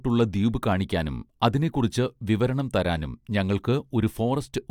ദ്വീപ് കാണിക്കാനും അതിനെക്കുറിച്ച് വിവരണം തരാനും ഞങ്ങൾക്ക് ഒരു ഫോറസ്റ്റ്